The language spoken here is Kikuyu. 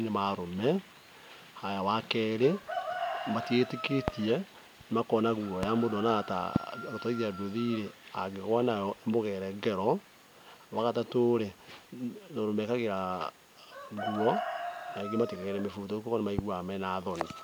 nĩ ma arũme. Haya, wa keerĩ, matiĩyĩtĩkĩtie, nĩmakoragwo na guoya mũndũ onaga ta gũtwarithia nduthi ĩĩ, angĩgwa nayo no ĩmũgere ngero. Wa gatatu rĩ, tondũ mekagĩra nguo, na aingĩ matiĩkagĩra mĩbuto. Koguo nĩmaiguaga mena thoni.